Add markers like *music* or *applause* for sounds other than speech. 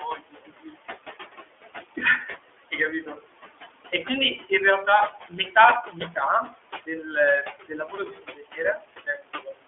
voglio così. *laughs* Hai capito? E quindi in realtà metà, metà del, del lavoro di un ingegnere, se è un buon